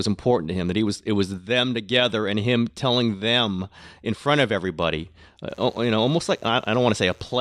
was important to him that he was it was them together and him telling them in front of everybody uh, you know almost like I, I don't want to say a play